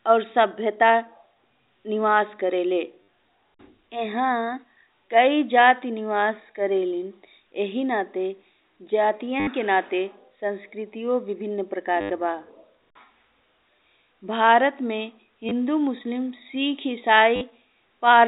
और सभ्यता निवास करेलें। इहाँ कई जाति निवास करेलें एह नाते जातियन के नाते संस्कृतियो विभिन्न प्रकार के बा। भारत में हिन्दू, मुस्लिम, सिख, इसाई,